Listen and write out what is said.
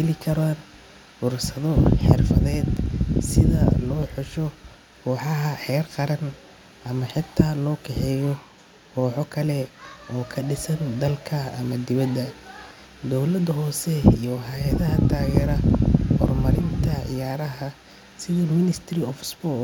heli karaan fursado xirfadeed sida in loo xusho kooxaha heer qaran ama xitaa loo kaxeeyo kooxo kale oo ka dhisan dalka ama dibadda. Dowladda hoose iyo hay'adaha taageera horumarinta ciyaaraha sida Ministry of Sports